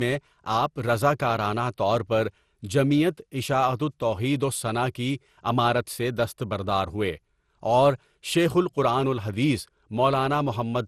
میں آپ رضاکارانہ طور پر جمعیت اشاعت التوحیدوالسنہ کی امارت سے دستبردار ہوئے اور شیخ القرآن والحدیث مولانا محمدطاہر